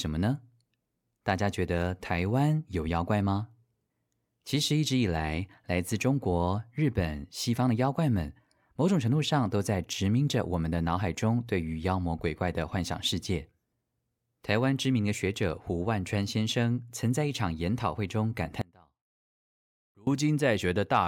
什么呢？大家觉得台湾有妖怪吗？其实一直以来，来自中国、日本、西方的妖怪们，某种程度上都在殖民着我们的脑海中对于妖魔鬼怪的幻想世界。台湾知名的学者胡万川先生曾在一场研讨会中感叹道：“如今在学的大